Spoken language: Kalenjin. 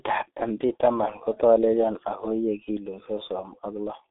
MT10 kotolelion ago iye kilosiek sosom ok loo